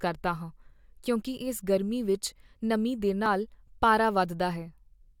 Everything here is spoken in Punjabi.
ਕਰਦਾ ਹਾਂ ਕਿਉਂਕਿ ਇਸ ਗਰਮੀ ਵਿੱਚ ਨਮੀ ਦੇ ਨਾਲ ਪਾਰਾ ਵੱਧਦਾ ਹੈ।